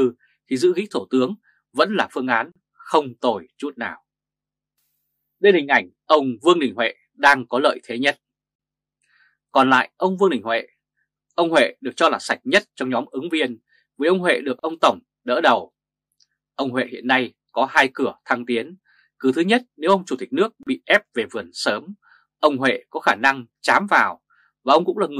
thì giữ ghế Thủ tướng vẫn là phương án không tồi chút nào. Đây là hình ảnh ông Vương Đình Huệ đang có lợi thế nhất. Còn lại ông Vương Đình Huệ, ông Huệ được cho là sạch nhất trong nhóm ứng viên với ông Huệ được ông Tổng đỡ đầu. Ông Huệ hiện nay có hai cửa thăng tiến. Cứ thứ nhất nếu ông Chủ tịch nước bị ép về vườn sớm, ông Huệ có khả năng chám vào và ông cũng là